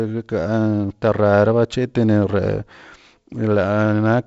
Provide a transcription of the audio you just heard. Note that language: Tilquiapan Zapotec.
guelkaꞌa tarrere bachetene, la na